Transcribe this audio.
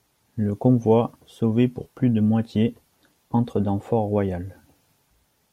Le convoi, sauvé pour plus de moitié, entre dans Fort Royal.